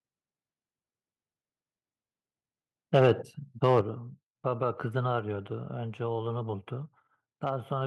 Evet, doğru. Baba kızını arıyordu. Önce oğlunu buldu. Daha sonra